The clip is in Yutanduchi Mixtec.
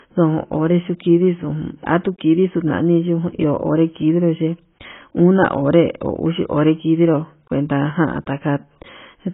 ndo onre yukidixo atuu kidixo nani yuu uun iho kidixu ye'é una onre o uxi onre kidinró kuenta jan taka